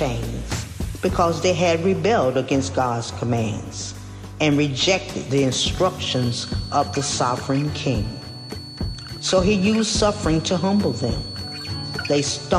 chains because they had rebelled against God's commands and rejected the instructions of the sovereign king. So he used suffering to humble them. They